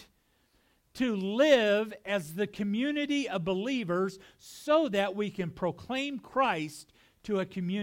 to live as the community of believers so that we can proclaim Christ to a community